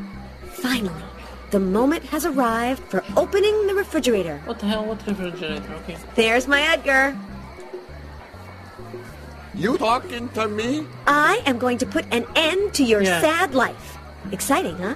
Finally, the moment has arrived for opening the refrigerator. What the hell? What refrigerator? Okay. There's my Edgar. You talking to me? I am going to put an end to your yeah. sad life. Exciting, huh?